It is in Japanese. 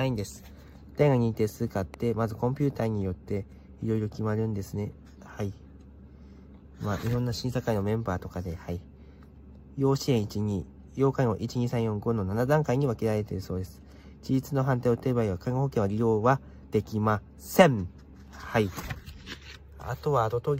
いんです。誰が認定するかって、まずコンピューターによっていろいろ決まるんですね。はい。まあ、いろんな審査会のメンバーとかで、はい。養子縁1、2、要介護12345の7段階に分けられているそうです。事実の判定を打てばいいが、介護保険は利用はできません。はい。あとは、ロ取